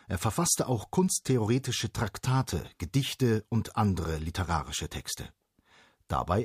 er verfasste auch kunsttheoretische Traktate, Gedichte und andere literarische Texte. Dabei